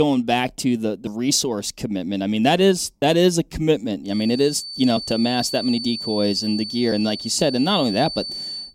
going back to the the resource commitment. I mean, that is that is a commitment. I mean, it is you know to amass that many decoys and the gear and like you said, and not only that, but